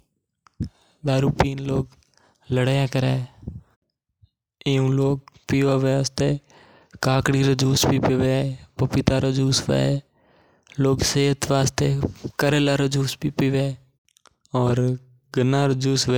अलग अलग तरह रा जूस पीवां। एयू लोग पीवा वास्ते ककड़ी और पपीता रो जूस भी पीवां और सेहत हरणा करेला रो जूस पीवां। गणना रो जूस